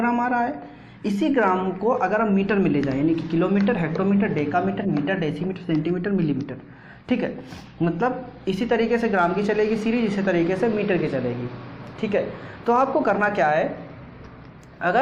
ग्राम आ रहा है इसी ग्राम को अगर हम मीटर में ले जाए यानी कि kilometre hectometre decametre metre decimetre centimetre millimetre ठीक है मतलब इसी तरीके से ग्राम की चलेगी सीरीज इसी तरीके से मीटर की चलेगी ठीक है तो आपको करना क्या है अगर